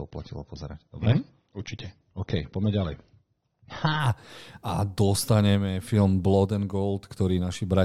oplatilo pozerať. Dobre? Mm, určite. OK, poďme ďalej. Ha! A dostaneme film Blood and Gold, ktorý naši bratia